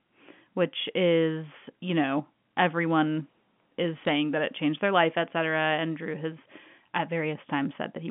which is, you know, everyone is saying that it changed their life, etc. And Drew has at various times said that he